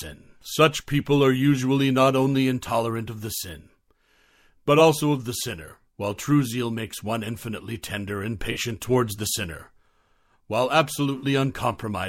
sin. Such people are usually not only intolerant of the sin, but also of the sinner, while true zeal makes one infinitely tender and patient towards the sinner, while absolutely uncompromising